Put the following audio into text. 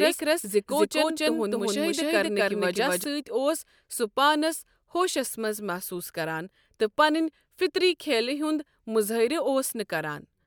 اچریکرس زِ کوچن تہنٛد مُشٲہدٕ کرنٕک وجہہ سۭتۍ اوس سُہ پانَس ہوشس منٛز محسوس کران، تہٕ پننہِ فطری کھیلہِ ہُنٛد مُظٲہرٕ اوس نہٕ کران۔